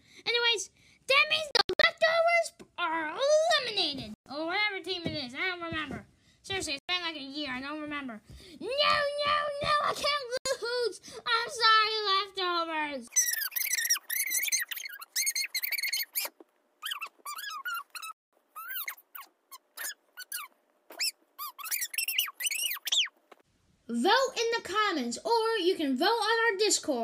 Anyways, that means the leftovers are eliminated. Or whatever team it is. I don't remember. Seriously, it's been like a year. I don't remember. No, no, no. I can't lose. I'm sorry. vote in the comments or you can vote on our Discord.